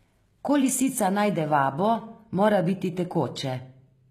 Ko lisica najde vabo, mora biti tekoče.